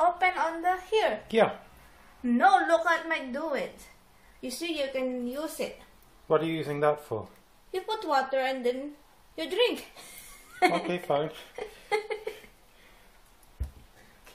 open on the here. Yeah. No, look at my do it. You see, you can use it. What are you using that for? You put water and then you drink. okay, fine.